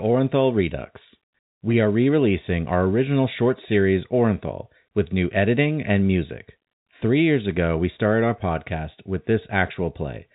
Orenthal Redux. We are re releasing our original short series, Orenthal, with new editing and music. Three years ago, we started our podcast with this actual play,